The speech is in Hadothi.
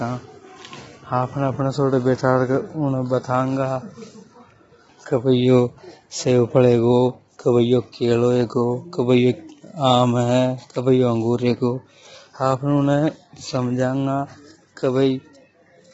उने बांटेगा के यो सेवफल हेगो के यो केलो है। के भय यो अंगूर होगा उने भेहड़ के मसझांगा के भय